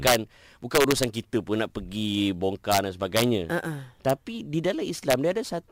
bukan bukan urusan kita pun nak pergi bongkar dan sebagainya. Uh-uh. Tapi di dalam Islam, dia ada satu